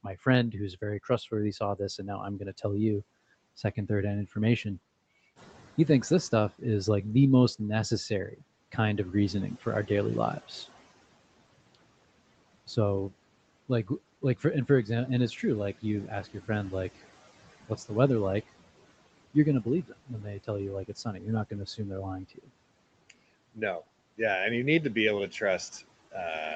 my friend who's very trustworthy saw this, and now I'm going to tell you second, third hand information. He thinks this stuff is like the most necessary kind of reasoning for our daily lives. So, like, like for and for example, and it's true. Like, you ask your friend, like, what's the weather like? You're going to believe them when they tell you like it's sunny. You're not going to assume they're lying to you. No, yeah, and you need to be able to trust uh,